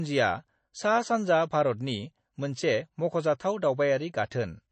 सा-सानजा भारतनि मोनसे मख'जाथाव दावबायारि गाथोन।